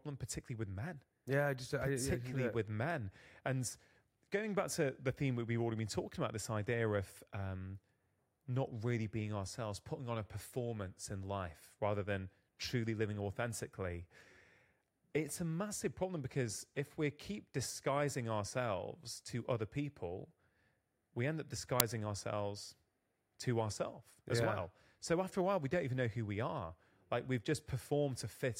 problem particularly with men yeah I just particularly I, I, with men and going back to the theme we've already been talking about this idea of um, not really being ourselves putting on a performance in life rather than truly living authentically it's a massive problem because if we keep disguising ourselves to other people, we end up disguising ourselves to ourselves as yeah. well. So after a while, we don't even know who we are. Like we've just performed to fit